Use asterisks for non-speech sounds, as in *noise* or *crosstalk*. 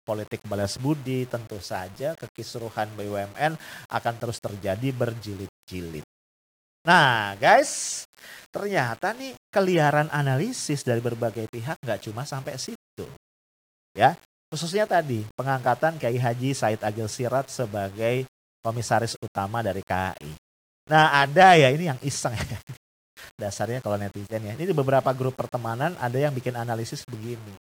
politik balas budi, tentu saja kekisruhan BUMN akan terus terjadi berjilid-jilid. Nah, guys, ternyata nih keliaran analisis dari berbagai pihak nggak cuma sampai situ. Ya, khususnya tadi pengangkatan Kiai Haji Said Agil Sirat sebagai komisaris utama dari KAI Nah ada ya ini yang iseng ya. *laughs* Dasarnya kalau netizen ya. Ini beberapa grup pertemanan ada yang bikin analisis begini